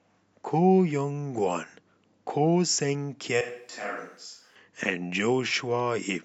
Koh Yong Guan Koh Seng Kiat Terence and Joshua Ip